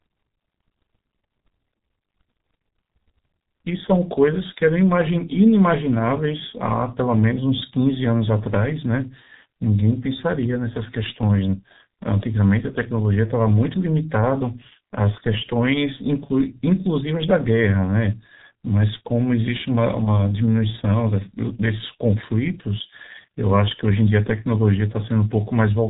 E são coisas que eram imagi- inimagináveis há pelo menos uns 15 anos atrás, né? Ninguém pensaria nessas questões, né? Antigamente a tecnologia estava muito limitada às questões inclu- inclusivas da guerra, né? Mas como existe uma, uma diminuição das- desses conflitos, eu acho que hoje em dia a tecnologia está sendo um pouco mais